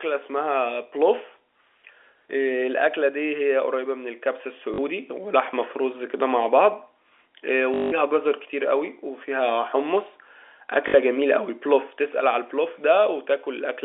أكلة اسمها بلوف آه، الأكلة دي هي قريبة من الكبسة السعودي ولحمة في رز كده مع بعض آه، وفيها جزر كتير قوي وفيها حمص أكلة جميلة قوي بلوف تسأل على البلوف ده وتاكل أكلة